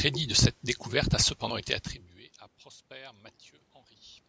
crédit de cette découverte a cependant été attribué à Prosper-Mathieu Henry.